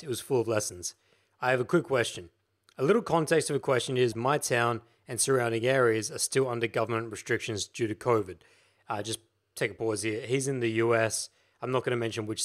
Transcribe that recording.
It was full of lessons. I have a quick question. A little context of a question is my town and surrounding areas are still under government restrictions due to COVID. Uh, just take a pause here. He's in the US I'm not going to mention which